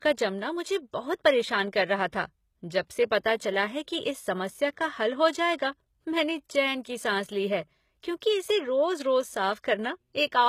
का जमना मुझे बहुत परेशान कर रहा था। जबसे पता चला है कि इस समस्या का हल हो जाएगा, मैंने चैन की साँस ली है क्योंकि इसे रोज़ रोज़ साफ़ करना एक